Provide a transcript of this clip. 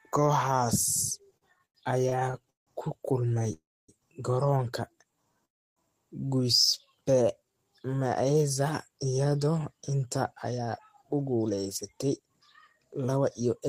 Kooxahaas ayaa ku kulmay garoonka Giuseppe Meazza, iyadoo Inter ay ku guuleysatay 2-0.